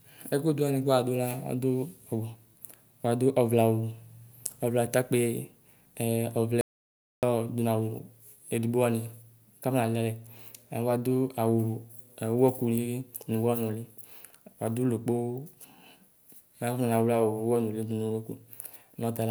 Ɛkuduwani kuwadula''adulukpo''. Wuadu ɔvlɛawu, ɔvlɛatakpee,ɛ ɔvlɛpaŋtalɔŋ du nawu edgbowani kanalɛ. wanadu awu uɣlokuni nuɣlo ɔnuli, wuadu lokpoo kafɔna wlɛ awu uɣloɔnuli du nuɣloku. Nɔtala,